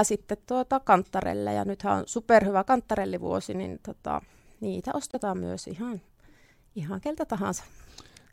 sitten tuota kantarelle ja nythän on superhyvä kantarellivuosi, niin tota, niitä ostetaan myös ihan, ihan keltä tahansa.